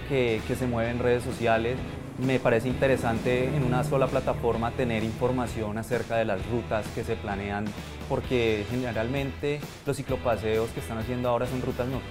que, que se mueve en redes sociales. Me parece interesante en una sola plataforma tener información acerca de las rutas que se planean porque generalmente los ciclopaseos que están haciendo ahora son rutas nocturnas